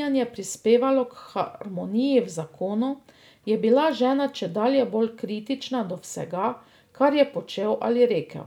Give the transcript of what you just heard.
prispevalo k harmoniji v zakonu, je bila žena čedalje bolj kritična do vsega, kar je počel ali rekel.